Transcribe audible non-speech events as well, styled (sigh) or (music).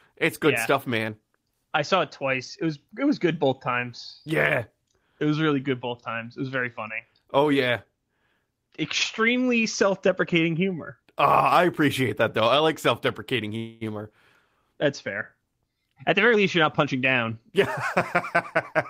It's good yeah. stuff, man. I saw it twice. It was it was good both times. Yeah, it was really good both times. It was very funny. Oh yeah, extremely self-deprecating humor. Ah, I appreciate that though. I like self-deprecating humor. That's fair. At the very least, you're not punching down. Yeah. (laughs)